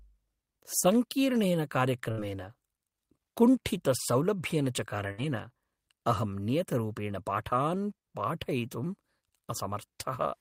सङ्कीर्णेन कार्यक्रमेन, कुण्ठितसौलभ्येन च कारणेन, अहं नियतरूपेण पाठान् पाठयितुम् असमर्थः